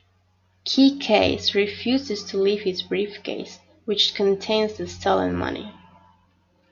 Keycase refuses to leave his briefcase, which contains the stolen money.